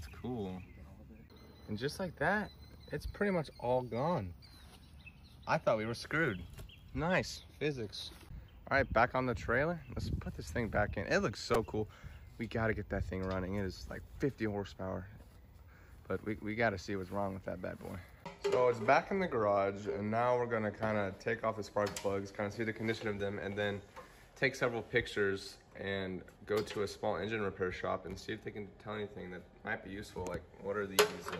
cool. And just like that, it's pretty much all gone. I thought we were screwed. Nice, physics. All right, back on the trailer. Let's put this thing back in. It looks so cool. We gotta get that thing running. It is like 50 horsepower. But we, we gotta see what's wrong with that bad boy. So it's back in the garage and now we're gonna kind of take off the spark plugs, kind of see the condition of them and then take several pictures and go to a small engine repair shop and see if they can tell anything that might be useful, like what are these